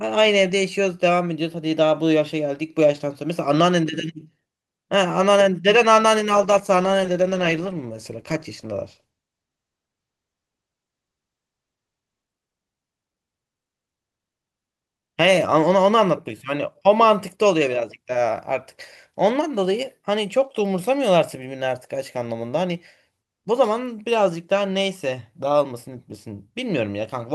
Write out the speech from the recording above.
A- Aynı evde yaşıyoruz, devam ediyoruz. Hadi daha bu yaşa geldik. Bu yaştan sonra mesela anneannen deden, he, anneannen deden anneanneni aldatsa anneannen dedenden ayrılır mı mesela? Kaç yaşındalar? He, an- onu onu anlatmak istiyorum. Hani o mantıkta oluyor birazcık daha artık. Ondan dolayı hani çok da umursamıyorlarsa birbirini artık aşk anlamında. Hani bu zaman birazcık daha neyse dağılmasın etmesin. Bilmiyorum ya kanka.